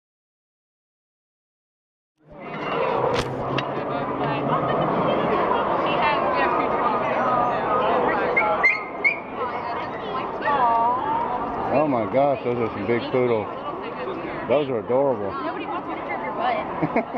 Oh my gosh, those are some big poodles. Those are adorable. Nobody wants your